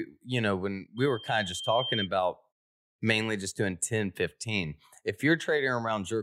you know, when we were kind of just talking about mainly just doing 10, 15. If you're trading around your